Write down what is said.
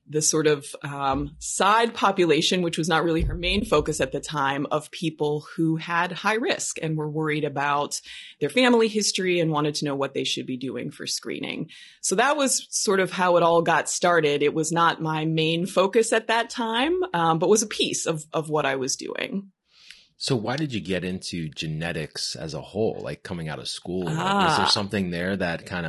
the sort of um, side population, which was not really her main focus at the time, of people who had high risk and were worried about their family history and wanted to know what they should be doing for screening. So that was sort of how it all got started. It was not my main focus at that time, um, but was a piece of, of what I was doing. So why did you get into genetics as a whole, like coming out of school? Ah. Was there ah. something there that kind